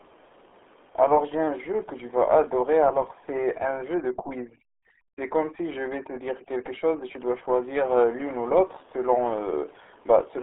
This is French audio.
Alors, j'ai un jeu que tu vas adorer. Alors, c'est un jeu de quiz. C'est comme si je vais te dire quelque chose et tu dois choisir euh, l'une ou l'autre selon, euh, bah, selon